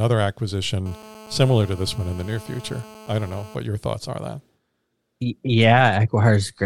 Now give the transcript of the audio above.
another acquisition similar to this one in the near future. I don't know what your thoughts are that. Yeah, hire is a great